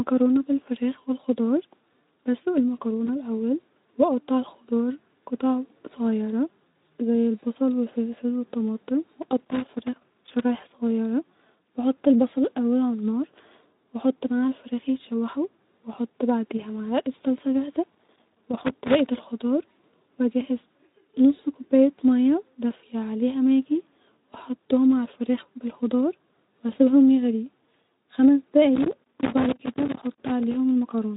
المكرونه بالفراخ والخضار-بسلق المكرونه الاول وقطع الخضار قطع صغيره زي البصل والفلفل والطماطم-وقطع الفراخ شرايح صغيره واحط البصل الاول علي النار واحط معاهم الفراخ يتشوحو-وحط بعديها معلقه صلصه جاهزه-واحط بقيت الخضار واجهز-نص كوبايه ميه دافيه عليها ماجي واحطهم علي الفراخ بالخضار واسيبهم يغلي خمس دقايق وبعد كده بحط عليهم المكرونه